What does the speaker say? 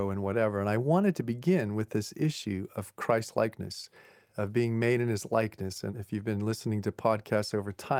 and whatever. And I wanted to begin with this issue of Christ likeness, of being made in his likeness. And if you've been listening to podcasts over time,